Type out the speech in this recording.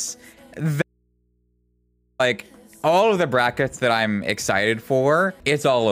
that's like all of the brackets that I'm excited for, it's all